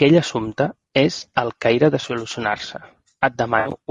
Aquell assumpte és al caire de solucionar-se. Et demano